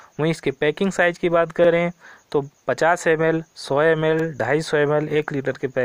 वहीं इसके packing size की बात करें तो 50 एम एल सौ एम एल ढाई सौ एम एल एक लीटर के पैक